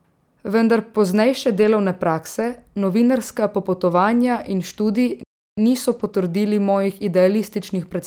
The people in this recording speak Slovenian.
Vendar poznejše delovne prakse, novinarska popotovanja in študij niso potrdili mojih idealističnih